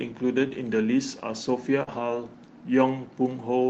included in the list are Sophia Hull Yong Pung How